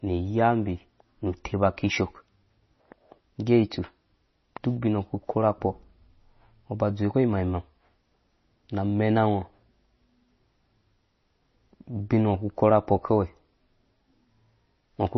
nu iyambi nu utepa ikishok ngge itsu uk ubin ngo uku kurhakpɔ, ungo uba udzeekɔ imang-mang na amɛna ngo, ubin ngo uku kurhakpɔ, kawai uku